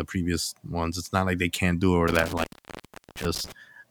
the previous ones. It's not like they can't do it or